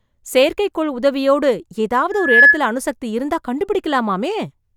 செயற்கைக்கோள் உதவியோடு, ஏதாவது ஒரு இடத்துல அணுசக்தி இருந்தா கண்டுபிடிக்கலாமாமே ?